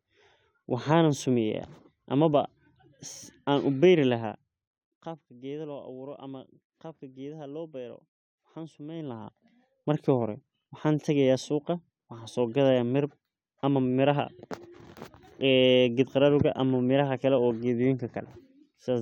ama waxaan sameyni lahaa qeebta niraha loo abuuro waxaan soo gadaaya miraha waxaan aad meelaa lagu abuuri lahaa ama bac ayaan soo qaadi lahaa marki caaga lagu gato saas